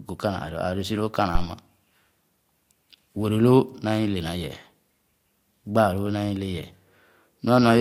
Gokana, ale o’ aa lōō si lōō khana amà, werelōō naa i le na yɛɛ; gbaalōō naa i le yɛɛ. Ny anua